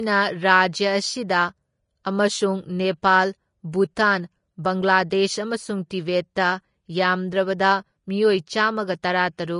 ꯔꯥꯖ꯭ꯌ ꯑꯁꯤꯗ ꯑꯃꯁꯨꯡ ꯅꯦꯄꯥꯜ, ꯚꯨꯇꯥꯟ, ꯕꯪꯒ꯭ꯂꯥꯗꯦꯁ ꯑꯃꯁꯨꯡ ꯇꯤꯕꯦꯠꯇ ꯌꯥꯝꯗ꯭ꯔꯕꯗ ꯃꯤꯑꯣꯏ ꯆꯥꯝꯃꯒ ꯇꯔꯥꯇꯔꯨꯛ